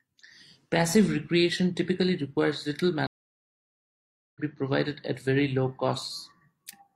Passive recreation typically requires little management be provided at very low costs.